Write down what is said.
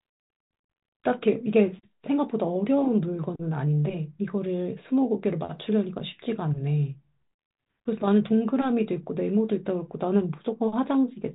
딱히, 이게 생각보다 어려운 물건은 아닌데, 이거를 스무고개로 맞추려니까 쉽지가 않네. 그래서 나는 동그라미도 있고, 네모도 있다고 했고, 나는 무조건 화장지겠지